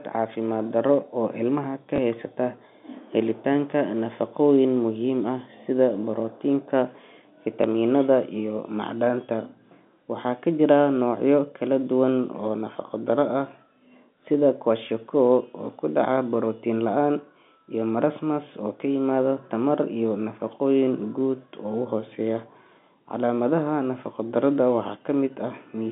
caafimaad darro oo ilmaha ka haysata helitaanka nafaqooyin muhiim ah sida borotiinka, fiitamiinada iyo macdanta. Waxaa jira noocyo kala duwan oo nafaqo darro ah, sida kwashiorkor oo ka dhasha borotiin la'aan, iyo marasmus oo ka yimaada tamar iyo nafaqooyin guud oo hooseeya. Calaamadaha nafaqo darrada waxaa ka mid ah